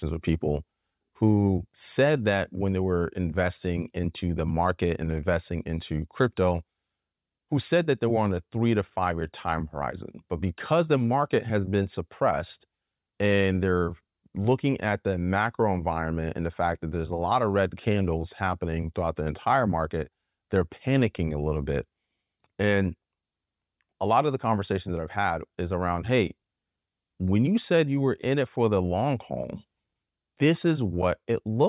with people who said that when they were investing into the market and investing into crypto, who said that they were on a three to five year time horizon. But because the market has been suppressed and they're looking at the macro environment and the fact that there's a lot of red candles happening throughout the entire market, they're panicking a little bit. And a lot of the conversations that I've had is around, hey, when you said you were in it for the long haul, this is what it looks